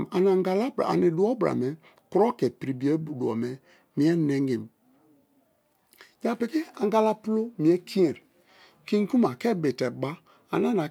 ani anga ani dwor bra me kuro ke piri boe dwor me nengim, japu piki angala pu̱lo mie kinge kin kuma ke bite bite̱ ba ania-nia